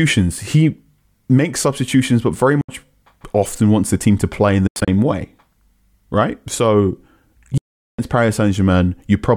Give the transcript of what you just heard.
substitutions. He makes substitutions, but very much often wants the team to play in the same way, right? So, against Paris Saint Germain, you probably